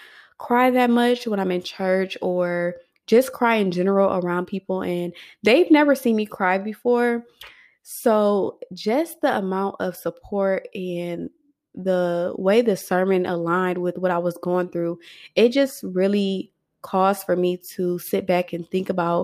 cry that much when I'm in church or just cry in general around people. And they've never seen me cry before. So just the amount of support and the way the sermon aligned with what I was going through, it just really caused for me to sit back and think about